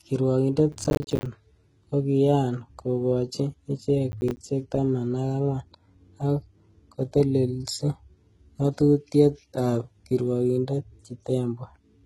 Kirwokindet Sergon kokiyaan kokoochi ichek betusiek taman ak angwan, ak kotelelsi ngatutiet ab kirwokindet Chitembwe.